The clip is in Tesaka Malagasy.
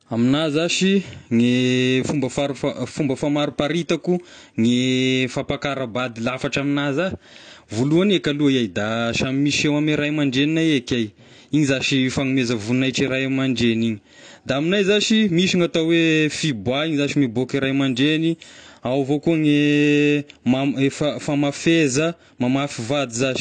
Amigna zashy ny fomba farafa- fomba famariparitako ny fampankaram-bady lafatra amigna za, voalohany eka aloha iahy da samy miseho ame ray aman-dregninay eky iahy, igny zashy fanomeza voninahitry ray aman-dregny igny, da amignay zashy misy gn'atao hoa fiboahigna zashy miboaky ray aman-dregny ao avao koa gne mam- ifam- famafeza mamafy vady zashy